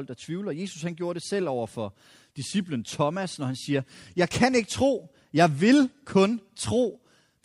der tvivler. Jesus han gjorde det selv over for disciplen Thomas, når han siger, jeg kan ikke tro, jeg vil kun tro,